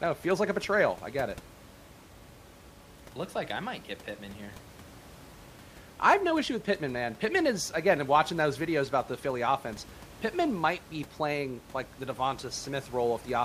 No, it feels like a betrayal. I get it. Looks like I might get Pittman here. I have no issue with Pittman, man. Pittman is again watching those videos about the Philly offense. Pittman might be playing like the Devonta Smith role if the